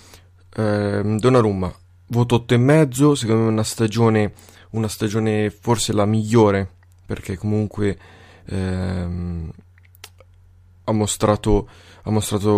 Eh, Donnarumma, voto 8,5, secondo me una stagione, una stagione forse la migliore perché comunque ehm, ha, mostrato, ha mostrato